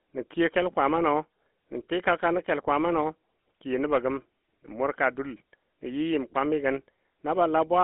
nə kiyo kel kwaamanɔ nə tikaka nən kel kwaama nɔ n kiyo nəbo gəm mʊrka dul bə yɨ yɨm kwamigən na ba la bwaala